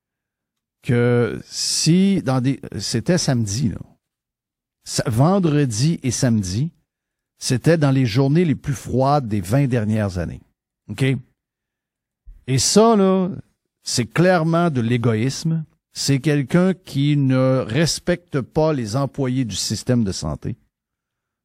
que si dans des. C'était samedi, vendredi et samedi, c'était dans les journées les plus froides des 20 dernières années. OK? Et ça, là, c'est clairement de l'égoïsme. C'est quelqu'un qui ne respecte pas les employés du système de santé